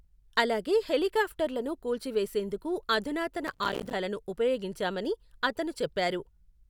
అలాగే హెలికాప్టర్లను కూల్చివేసేందుకు అధునాతన ఆయుధాలను ఉపయోగించామని అతను చెప్పారు.